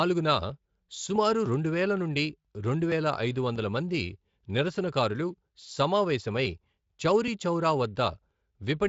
నాలుగున, సుమారు రెండువేల నుండి రెండువేల ఐదు వందలు మంది నిరసనకారులు సమావేశమై చౌరీ చౌరా వద్ద విపణి